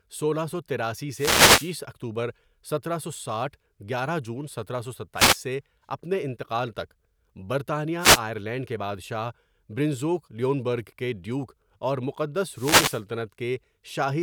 سولہ سو تیراسی سے پچیس اکتوبر سترہ سو ساٹھ گيارہ جون سترہ سو ستاٮٔس سے اپنے انتقال تک برطانیہ آئرلینڈ کے بادشاہ، برنزوک لیونبرگ کے ڈیوک اور مقدس رومی سلطنت کے شاہی